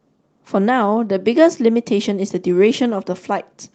for now the biggest limitation is the duration of the flight